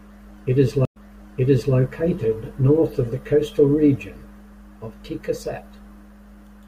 It is located north of the coastal region of Tiquisate.